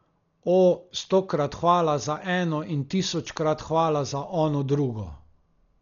O, stokrat hvala za eno in tisočkrat hvala za ono drugo.